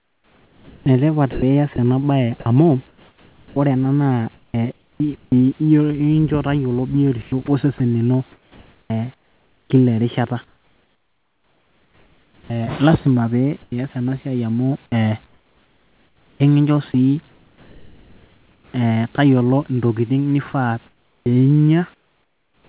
ene tipat pee iyas ena baye amu ore ena naa EP nikicho tayiolo biotisho osesen lino, kila erishata ilasima pee iyas ena siai amu ekicho tayiolo ntokitin nifaa pee inya